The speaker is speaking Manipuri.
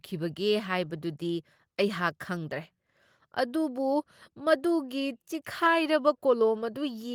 ꯇꯧꯈꯤꯕꯒꯦ ꯍꯥꯏꯕꯗꯨꯗꯤ ꯑꯩꯍꯥꯛ ꯈꯪꯗ꯭ꯔꯦ ꯑꯗꯨꯕꯨ ꯃꯗꯨꯒꯤ ꯆꯤꯛꯈꯥꯏꯔꯕ ꯀꯣꯂꯣꯝ ꯑꯗꯨ